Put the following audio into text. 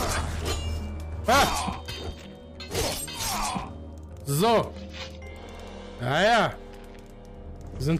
Ah. So. Naja. Wir sind